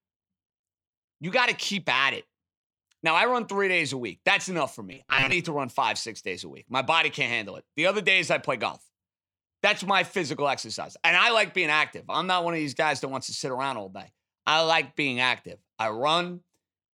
You got to keep at it. Now, I run three days a week. That's enough for me. I don't need to run five, six days a week. My body can't handle it. The other days, I play golf. That's my physical exercise. And I like being active. I'm not one of these guys that wants to sit around all day. I like being active. I run